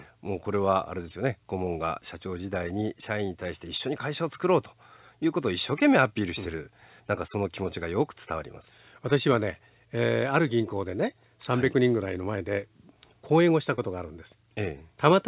もうこれはあれですよね顧問が社長時代に社員に対して一緒に会社を作ろうということを一生懸命アピールしてる、うん、なんかその気持ちがよく伝わります私はね、えー、ある銀行でね300人ぐらいの前で講演をしたことがあるんです、はい、たまた